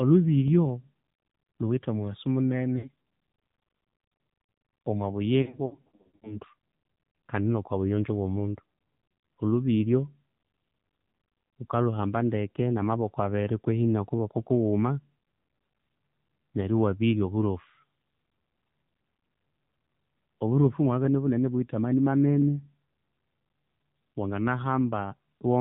Olubiryo luwithe omughaso munene omwa buyingo obwo mundu kandi nokwo buyonjo bwa mundu. Olubiryo ghukalihamba ndeke namaboko abiriri kwehi nokuboko kughuma neryo iwabirya oborofu. Oburofu bwamabya inibunene ibuwithe amani manene, wangana hamba iwa